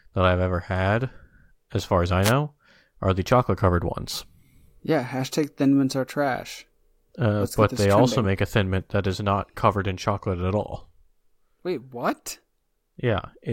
that I've ever had, as far as I know, are the chocolate covered ones. Yeah, hashtag thin mints are trash. Uh, but they trending. also make a thin mint that is not covered in chocolate at all. Wait, what? Yeah, it's